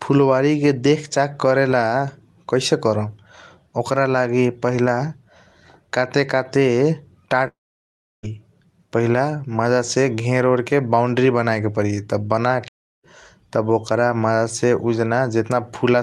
फुलबारी के देख चाक करेला ओकर लागि पहिला काटे काटे टट्ट पहिला मज़ा से घेर के बौंड़री बनके परी । तब बाँके के तब ओकर मज़ा से उजना जतन फूल